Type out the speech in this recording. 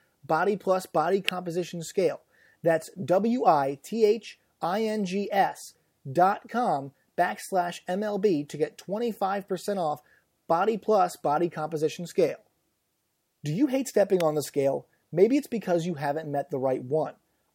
Body Plus Body Composition Scale. That's W I T H I N G S dot com backslash MLB to get 25% off Body Plus Body Composition Scale. Do you hate stepping on the scale? Maybe it's because you haven't met the right one.